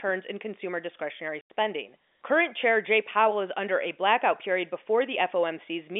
in consumer discretionary spending. Current Chair Jay Powell is under a blackout period before the FOMC's